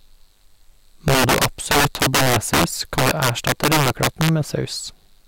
Må du absolutt ha bearnéssaus, kan du erstatte rømmeklatten med saus.